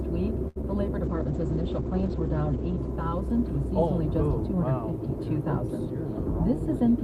week. The Labor Department says initial claims were down 8,000 to a seasonally oh, just oh, 252,000. Wow. This is